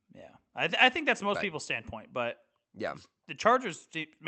Yeah, I, th- I think that's most but, people's standpoint, but yeah. The Chargers